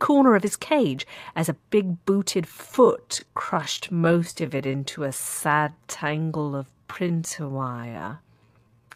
corner of his cage as a big booted foot crushed most of it into a sad tangle of printer wire.